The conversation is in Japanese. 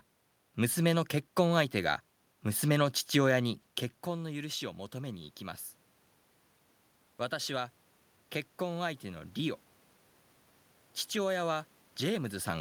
娘の結婚相手が娘の父親に結婚の許しを求めに行きます私は結婚相手のリオ父親はジェームズさん